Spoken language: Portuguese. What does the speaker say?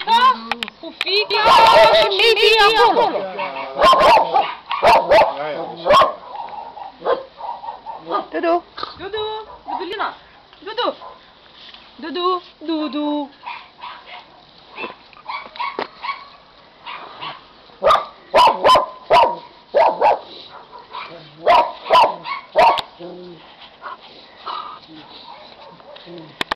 fica kufika shimidi akulo Dudu Dudu Dudulina Dudu Dudu Dudu